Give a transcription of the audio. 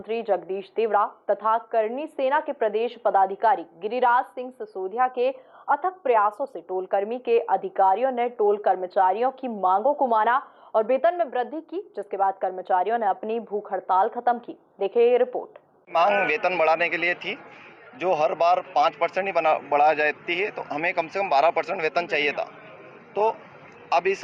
मंत्री जगदीश देवड़ा तथा करनी सेना के प्रदेश पदाधिकारी गिरिराज सिंह सिसोदिया के अथक प्रयासों से टोल कर्मी के अधिकारियों ने टोल कर्मचारियों की मांगों को माना और वेतन में वृद्धि की जिसके बाद कर्मचारियों ने अपनी भूख हड़ताल खत्म की देखे ये रिपोर्ट मांग वेतन बढ़ाने के लिए थी जो हर बार पाँच परसेंट ही बना बढ़ा जाती है तो हमें कम से कम बारह परसेंट वेतन चाहिए था तो अभी